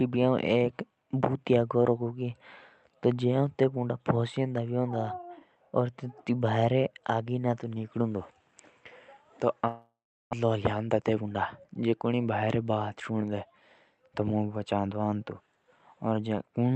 एक भूतिया घर हो और आऊ तेपुड़ा जांदा फोसे गलती से तो, आऊ बैरे निखनक आगे तो लोलियादा था जे कुणि भयेरक होडे तो मु बचा दे आडे। और जे